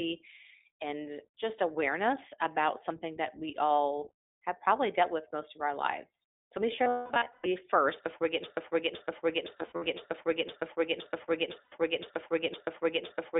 and just awareness about something that we all have probably dealt with most of our lives. So let me share a little bit about Katie first before we get into